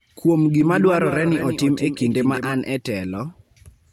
kuom gima dwarore ni otim e kinde ma an e telo,